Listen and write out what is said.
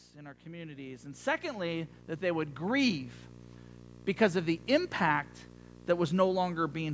in our communities? And secondly, that they would grieve because of the impact that was no longer being